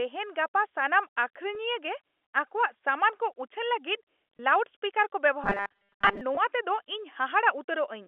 ᱛᱮᱦᱮᱧ ᱜᱟᱯᱟ ᱥᱟᱱᱟᱢ ᱟᱹᱠᱷᱨᱤᱧᱤᱭᱟᱹ ᱜᱮ ᱟᱠᱚᱣᱟᱜ ᱥᱟᱢᱟᱱ ᱠᱚ ᱩᱪᱷᱟᱹᱱ ᱞᱟᱹᱜᱤᱫ ᱞᱟᱣᱩᱰ ᱥᱯᱤᱠᱟᱨ ᱠᱚ ᱵᱮᱣᱦᱟᱨᱟ ᱟᱨ ᱱᱚᱶᱟ ᱛᱮᱫᱚ ᱤᱧ ᱦᱟᱦᱟᱲᱟ ᱩᱛᱟᱹᱨᱚᱜ ᱟᱹᱧ